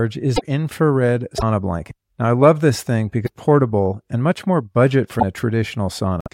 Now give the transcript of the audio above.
is infrared sauna blanket. Now, I love this thing because portable and much more budget a traditional sauna.